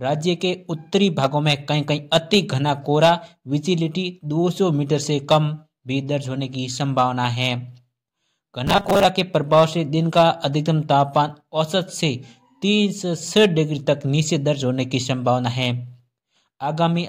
राज्य के उत्तरी भागों में कहीं कहीं अति घना कोरा विजिलिटी 200 मीटर से कम भी दर्ज होने की संभावना है घना कोरा के प्रभाव से दिन का अधिकतम तापमान औसत से तीन से छः डिग्री तक नीचे दर्ज होने की संभावना है आगामी